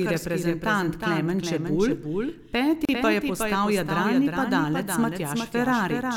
reprezentant Klemen Čebulj, peti pa je postal jadralni padalec Matjaž Ferarič.